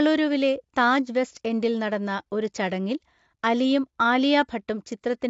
ബെംഗളൂരുവിലെ Taj west എൻഡിൽ നടന്ന ഒരു ചടങ്ങിൽ അലിയും ആലിയ ഭട്ടും ചിത്രത്തിന്‍റെ